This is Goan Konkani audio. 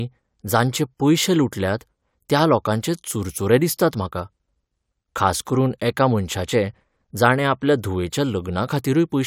जांचे पयशें लुटल्यात त्या लोकांचे चुरचुरें दिसतात म्हाका, खास करून एका मनशाचे जाणें आपले धुवेच्या लग्नाखातीरूय पयशें